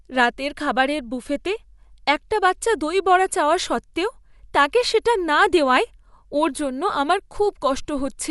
রাতের খাবারের বুফেতে একটা বাচ্চা দই বড়া চাওয়া সত্ত্বেও তাকে সেটা না দেওয়ায় ওর জন্য আমার খুব কষ্ট হচ্ছিল।